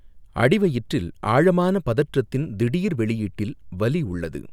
அடிவயிற்றில் ஆழமான பதற்றத்தின் திடீர் வெளியீட்டில் வலி உள்ளது.